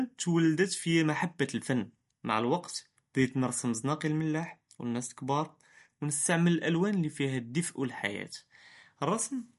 תולדאת פיא מחבת אלפֶן, מע אלווקת בדית נרסם זנאקי אלמלאח ואלנאס אלכְּבּאר ונסתעמל אלאלואן לי פיהא אֶלדפְא ואלחיאת, אלרסם